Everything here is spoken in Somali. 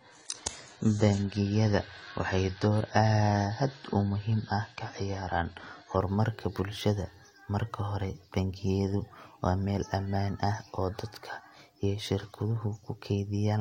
Bangiyada waxay door aad u muhiim ah ka ciyaaraan horumarka bulshada. Marka hore, bangiyadu waa meel ammaan ah oo dadka iyo shirkaduhu ku kaydiyaan